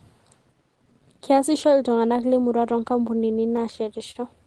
Keasisho iltunganak le murua too nkampunini naashetisho.